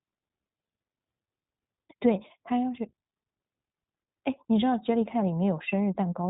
对，它要是，哎，你知道 Jellycat 里面有生日蛋糕